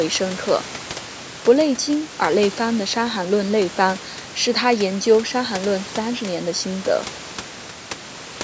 为深刻。不类经而类方的《伤寒论类方》是他研究《伤寒论》三十年的心得。